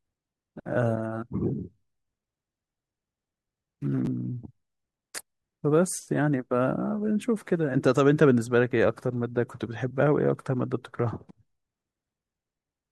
آه مم. فبس يعني ف- بنشوف كده انت طب انت بالنسبة لك ايه اكتر مادة كنت بتحبها وايه اكتر مادة بتكرهها